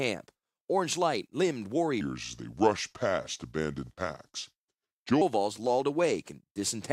camp. Orange light limned warriors as they rushed past abandoned packs. Jhovalls lolled awake and disentangled